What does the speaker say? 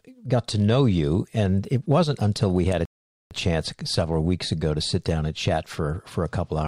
got to know you, and it wasn't until we had a chance several weeks ago to sit down and chat for, for a couple